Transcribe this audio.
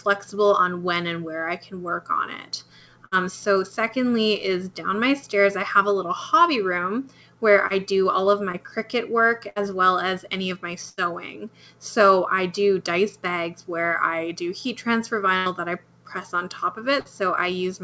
flexible on when and where I can work on it. Um, so, secondly, is down my stairs, I have a little hobby room where I do all of my Cricut work as well as any of my sewing. So, I do dice bags where I do heat transfer vinyl that I press on top of it. So, I use